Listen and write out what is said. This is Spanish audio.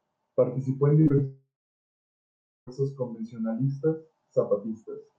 Participó en diversas fuerzas convencionistas-zapatistas.